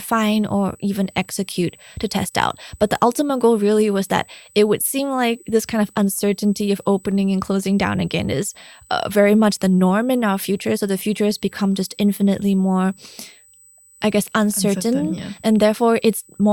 refine or even execute to test out. But the ultimate goal really was that it would seem like this kind of uncertainty of opening and closing down again is uh, very much the norm in our future. So the future has become just infinitely more. I guess uncertain, uncertain yeah. and therefore it's more